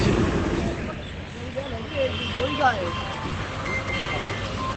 सी